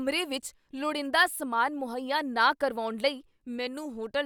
ਕਮਰੇ ਵਿੱਚ ਲੋੜੀਂਦਾ ਸਮਾਨ ਮੁਹੱਈਆ ਨਾ ਕਰਵਾਉਣ ਲਈ ਮੈਨੂੰ ਹੋਟਲ